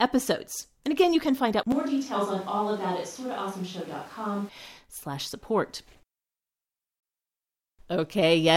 episodes. And again, you can find out more details on all of that at sortaawesomeshow.com slash support. Okay, yes,